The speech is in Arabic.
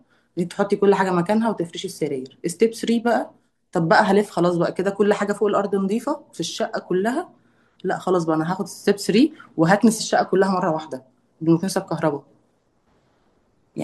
ان انت تحطي كل حاجه مكانها وتفرشي السراير ستيب 3 بقى طب بقى هلف خلاص بقى كده كل حاجه فوق الارض نظيفه في الشقه كلها لا خلاص بقى انا هاخد ستيب 3 وهكنس الشقه كلها مره واحده بالمكنسه بكهرباء